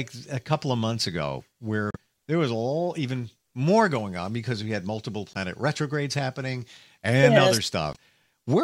a couple of months ago where there was all even more going on because we had multiple planet retrogrades happening and yes. other stuff where